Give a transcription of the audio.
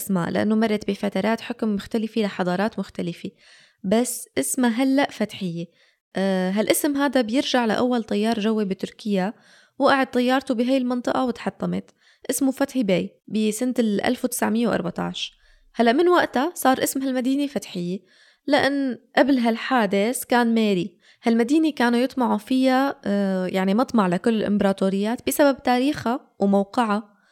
أسماء لأنه مرت بفترات حكم مختلفة لحضارات مختلفة بس اسمها هلأ فتحية آه، هالاسم هذا بيرجع لأول طيار جوي بتركيا وقعت طيارته بهي المنطقة وتحطمت اسمه فتحي باي بسنة 1914 هلأ من وقتها صار اسم هالمدينة فتحية لأن قبل هالحادث كان ماري هالمدينة كانوا يطمعوا فيها آه، يعني مطمع لكل الإمبراطوريات بسبب تاريخها وموقعها